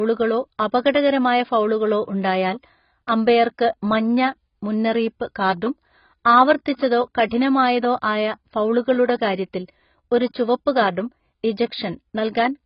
ഫൗളുകളോ അപകടകരമായ ഫൗളുകളോ ഉണ്ടായാൽ, അമ്പയർക്ക് മഞ്ഞ (മുന്നറിയിപ്പ്) കാർഡും ആവർത്തിച്ചതോ കഠിനമായതോ ആയ ഫൗളുകളുടെ കാര്യത്തിൽ, ഒരു ചുവപ്പ് കാർഡും (ഇജെക്ഷൻ) നൽകാൻ